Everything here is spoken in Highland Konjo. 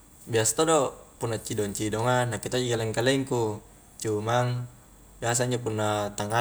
biasa todo' punna cidong-cidonga nakke to'ji kaleng-kaleng ku cumang biasa injo punna tangnga